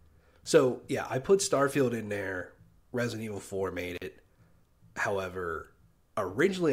so yeah, I put Starfield in there. Resident Evil 4 made it. However, originally